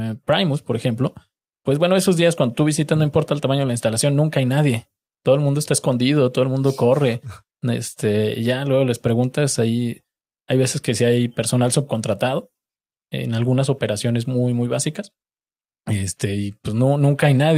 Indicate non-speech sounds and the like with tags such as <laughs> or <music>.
eh, Primus, por ejemplo, pues bueno, esos días cuando tú visitas, no importa el tamaño de la instalación, nunca hay nadie. Todo el mundo está escondido, todo el mundo corre. <laughs> Este, ya luego les preguntas, ahí hay veces que si hay personal subcontratado en algunas operaciones muy, muy básicas. Este, y pues no, nunca hay nadie.